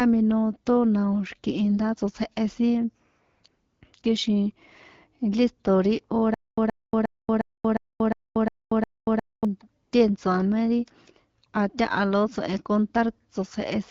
minuto na o̱ xi̱kihi ndá tsotsjehe sin kixin lísto̱ ri hora tèntso̱ me ri a taha la ó tso̱hen contar tsotsjehe